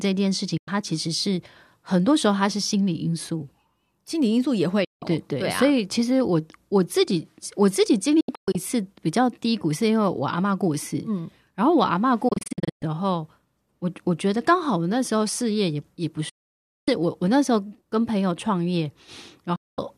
这件事情，它其实是很多时候它是心理因素，心理因素也会对对对，所以其实我我自己我自己经历过一次比较低谷，是因为我阿妈过世，嗯，然后我阿妈过世的时候，我我觉得刚好我那时候事业也也不是我我那时候跟朋友创业。然后